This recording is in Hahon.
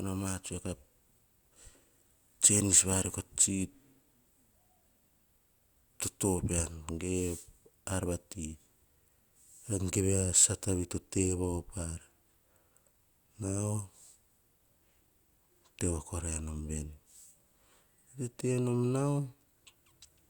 a ma tsoe ka tsenis variko a tsi toto pean ge ar vati nan geve a sata vito tevao par. Nao te voa koarae nom veni tete nom.